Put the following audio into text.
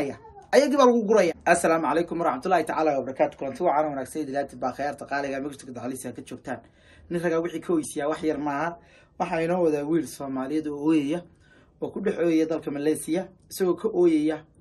ayagiibaa lagu guraya assalaamu calaykum waraxmatullahi tacala wabarakaatu kulanti wacaana wanaagsan ilaati baa khayaarta qaaliga magashtaga daxaliisa ka joogtaan nin ragaa wixii ka hoysiyaa wax yar maaha waxaa inoo wadaa wiil soomaaliyeed oo ooyaya oo ku dhex ooyaya dalka malaysia isagoo ka ooyaya